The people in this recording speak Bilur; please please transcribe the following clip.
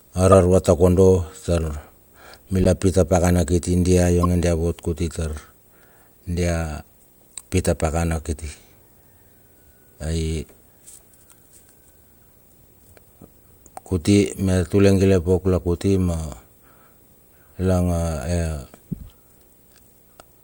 arar arva konodo tar mila pit a pakana kiti dia yonge dia vot kuti tar dia pita pakana kiti. Ai kuti mia tule gile pauk la kuti ma lang a, e,